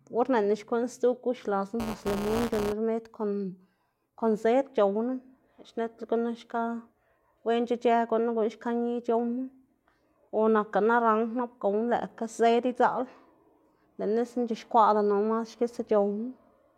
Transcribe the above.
or lëꞌná xkuꞌn sdzu gux lasná bos limun c̲h̲unn- ná rmed kon kon zëd c̲h̲owná, lëꞌ xnitla gunu xka, wenc̲h̲a ic̲h̲ë gunu guꞌn xka ñi c̲h̲owma o nakga naranj nap gowná lëꞌkga zëd idzaꞌlo, lëꞌ nixna c̲h̲ixkwaꞌdanu mas xkisa c̲h̲ownu.